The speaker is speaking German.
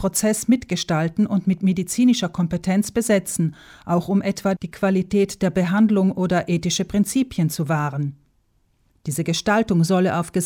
Prozess mitgestalten und mit medizinischer Kompetenz besetzen, auch um etwa die Qualität der Behandlung oder ethische Prinzipien zu wahren. Diese Gestaltung solle auf